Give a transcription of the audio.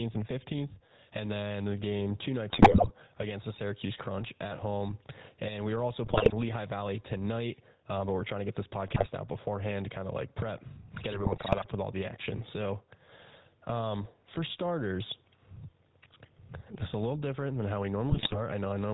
and 15th, and then the game two nights ago against the Syracuse Crunch at home. And we are also playing Lehigh Valley tonight, uh, but we're trying to get this podcast out beforehand to kind of like prep, get everyone caught up with all the action. So, um, for starters, it's a little different than how we normally start. I know I